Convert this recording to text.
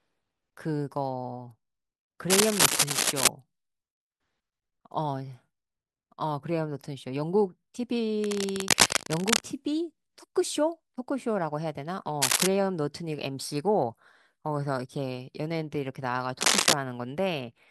그거, 그레이엄 노튼 쇼. 어, 어, 그레이엄 노튼 쇼. 영국 TV, 영국 TV? 토크쇼? 토크쇼라고 해야 되나? 어, 그레이엄 노튼이 MC고, 거기서 이렇게 연예인들 이렇게 이 나와가 토크쇼 하는 건데,